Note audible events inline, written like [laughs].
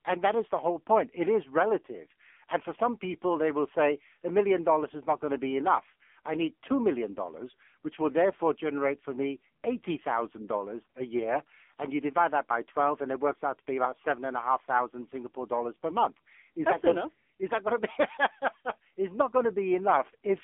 And that is the whole point. It is relative. And for some people, they will say a million dollars is not going to be enough. I need $2 million, which will therefore generate for me $80,000 a year. And you divide that by 12, and it works out to be about 7,500 Singapore dollars per month. Is That's that enough. Is that going to be? [laughs] [laughs] is not going to be enough if